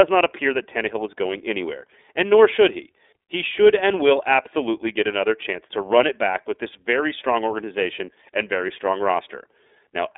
not appear that Tannehill is going anywhere, and nor should he. He should and will absolutely get another chance to run it back with this very strong organization and very strong roster. Now,